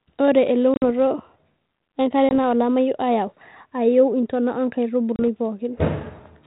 ore eleunoto enkare naa olameyu oyau aiyoi intona enkaitubului pookin